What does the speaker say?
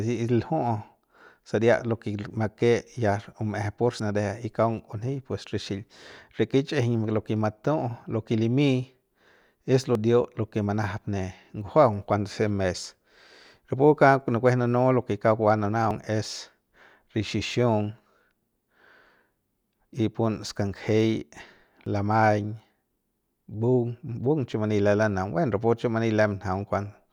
lju'u saria lo make ya bum'ejep pur snare y kaunk kunji pues re xil re kichꞌijiñ lo ke matu'u lo ke limy es ludiut lo ke manajap ne ngujuang kuanse mes rapu kauk nukueje nunu lo ke kauk va nunaung es re xixiung y pun skangei lamaiñ mbu'ung mbu'ung chiu mani lem lanaung buen rapu chiu mani lem njaung kuan